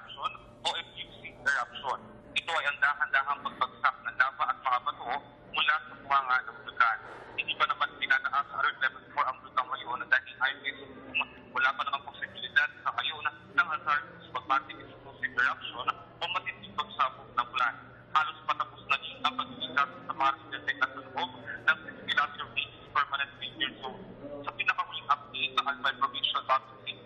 eruption o FUC eruption. Ito ay ang dahan-dahang pagbagsak ng lava at mga bato mula sa buwanga ng vulkan. Hindi pa naman pinataas alert level 4 ang vulkan ngayon dahil ayon kay wala pa naman posibilidad sa ngayon ng hazardous magmatic exclusive eruption So, sa pinaka-push update ng Albay Provincial Public Safety